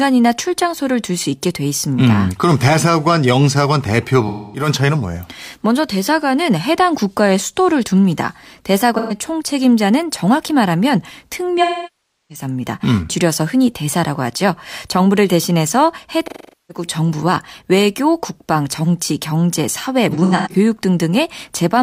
분간이나 출장소를 둘 수 있게 돼 있습니다. 음, 그럼 대사관, 영사관, 대표부 차이는 뭐예요? 먼저 대사관은 해당 국가의 수도를 둡니다. 대사관의 총 책임자는 정확히 말하면 특명 대사입니다. 음. 줄여서 흔히 대사라고 하죠. 정부를 대신해서 해당 정부와 외교, 국방, 정치, 경제, 사회, 문화, 교육 등등의 재반